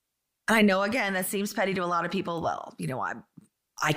And I know again that seems petty to a lot of people. Well, you know, I I